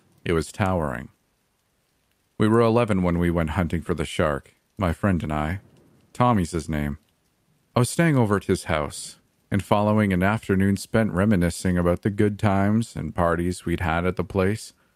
it was towering. We were 11 when we went hunting for the shark, my friend and I. Tommy's his name. I was staying over at his house, and following an afternoon spent reminiscing about the good times and parties we'd had at the place,